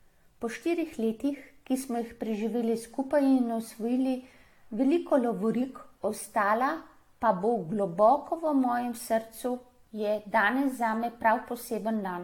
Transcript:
Po štiri letih, ki smo jih preživeli skupaj in osvojili veliko lovorik, ostala pa bodo globoko v mojem srcu, je danes zame prav poseben dan.